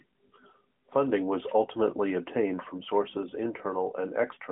Funding was ultimately obtained from sources internal and external